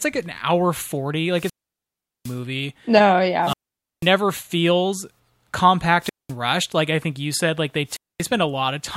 like an hour 40 movie no yeah never feels compacted rushed like i think you said like they spend a lot of